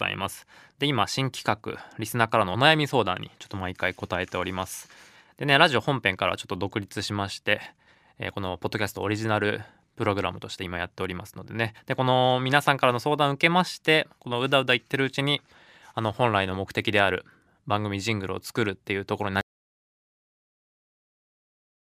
ざいますで今新企画リスナーからのお悩み相談にちょっと毎回答えておりますでねラジオ本編からちょっと独立しまして、えー、このポッドキャストオリジナルプログラムとして今やっておりますのでねでこの皆さんからの相談を受けましてこのうだうだ言ってるうちにあの本来の目的である番組ジングルを作るっていうところに何